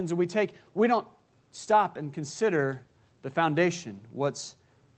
that we take. We don't stop and consider the foundation, what's